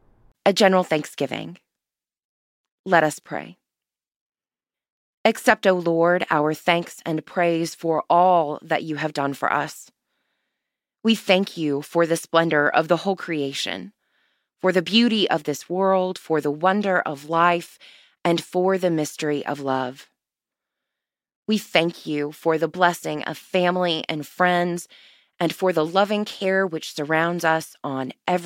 A General Thanksgiving. Let us pray. Accept, O Lord, our thanks and praise for all that you have done for us we thank you for the splendor of the whole creation, for the beauty of this world, for the wonder of life, and for the mystery of love. We thank you for the blessing of family and friends, and for the loving care which surrounds us on every